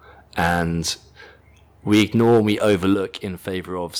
and we ignore and we overlook in favor of